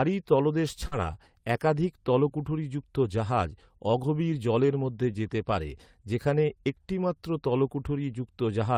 তলদেশ ছাড়া, একাধিক তলকুঠুরী যুক্ত জাহাজ অগভীর জলের মধ্যে যেতে পারে, যেখানে একটিমাত্র তলকুঠুরী যুক্ত জাহাজ